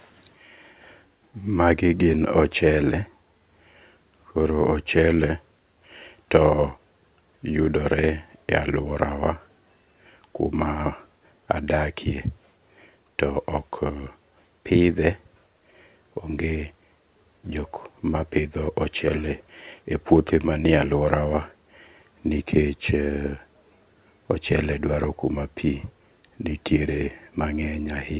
Magi gin ochele. Koro ochele to yudore e alauora wa kuma adakie. To ok pidhe, onge jok mapidho ochele e puoothe manie aluora wa nikech ochele dwaro kuma pi nitiere mang'eny